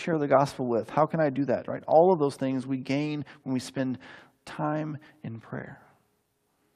share the gospel with? How can I do that, right? All of those things we gain when we spend time in prayer.